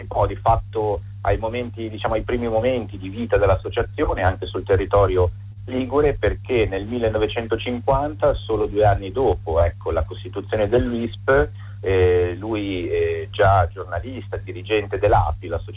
di fatto ai, momenti, diciamo, ai primi momenti di vita dell'associazione anche sul territorio ligure perché nel 1950, solo due anni dopo ecco, la costituzione dell'UISP, eh, lui eh, già giornalista, dirigente dell'API, l'Associazione